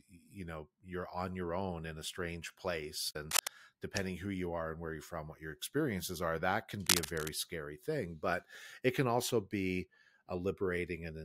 you know you're on your own in a strange place and depending who you are and where you're from, what your experiences are, that can be a very scary thing. But it can also be a liberating and,